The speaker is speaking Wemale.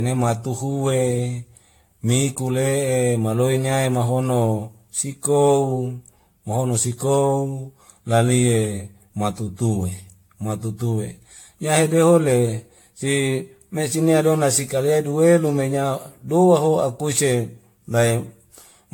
senema tuhue miku le'e maloe nyai mahono siko mahono sikou lalie matutue matutue nyahede hole si mesi nia dona sikalea duwe lumenyaho dowah ho'a aikuse ndaing